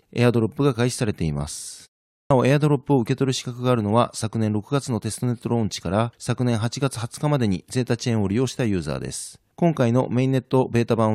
エアドロップが開始されています。なお、エアドロップを受け取る資格があるのは、昨年6月のテストネットローンチから、昨年8月20日までにゼータチェーンを利用したユーザーです。今回のメインネットベータ版